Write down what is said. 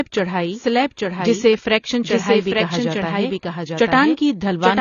سلیب چڑھائی، جسے فریکشن چڑھائی بھی کہا جاتا ہے، چٹان کی ڈھلوان